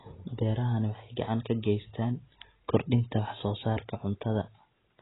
Beerahani waxay gacan ka geystaan ??kordhinta wax soo saarka cuntada.